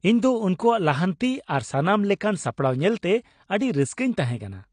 ᱤᱧ ᱫᱚ ᱩᱱᱠᱩᱣᱟᱜ ᱞᱟᱦᱟᱱᱛᱤ ᱟᱨ ᱥᱟᱱᱟᱢ ᱞᱮᱠᱟᱱ ᱥᱟᱯᱲᱟᱣ ᱧᱮᱞᱛᱮ ᱟᱹᱰᱤ ᱨᱟᱹᱥᱠᱟᱹᱧ ᱛᱟᱦᱮᱸ ᱠᱟᱱᱟ ᱾